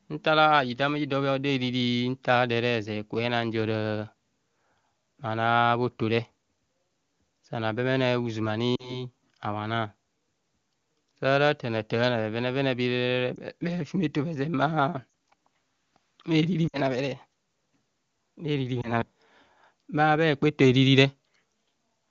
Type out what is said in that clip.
ntar hitam idor bhoda eriri nta do ere ze ekubho eian ji ora bhano rotore sano bemene uziom ani habhana saratanatana bhevene vene berere mabhefumeto bhezem bha eriri bhenabhere bheriri bhenamere bha hekpa eto eririri